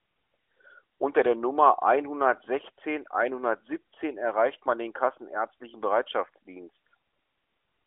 Unter der Nummer einhundertsechzehn einhundertsiebzehn erreicht man den kassenärztlichen Bereitschaftsdienst.